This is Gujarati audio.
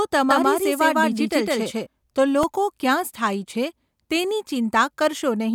તમારી સેવા ડિજિટલ છે, તો લોકો ક્યાં સ્થાયી છે તેની ચિંતા કરશો